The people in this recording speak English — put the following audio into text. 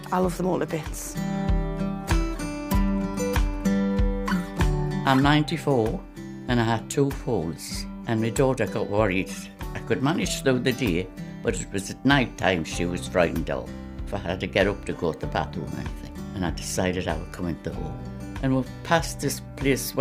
I love them all to bits. I'm 94 and I had two falls, and my daughter got worried. I could manage through the day, but it was at night time she was frightened of. If I had to get up to go to the bathroom or anything, and I decided I would come into the home. And we passed this place